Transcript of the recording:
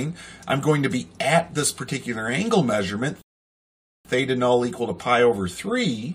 I'm going to be at this particular angle measurement, theta null equal to pi over 3,